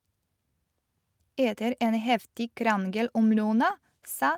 Etter en heftig krangel om lønna , sa